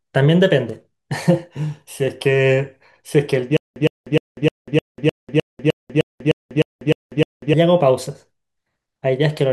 También depende. Si es que, si es que el día ahí hago pausas. Hay días que el